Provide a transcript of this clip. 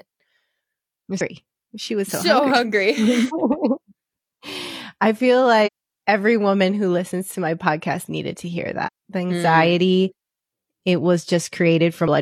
I was hungry. She was so, so hungry. hungry. I feel like every woman who listens to my podcast needed to hear that. The hmm. anxiety it was just created from blood